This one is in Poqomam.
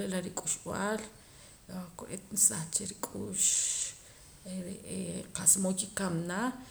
la rik'uxb'aal kore'eet nsah cha rik'ux re'ee qa'sa mood ki'kamana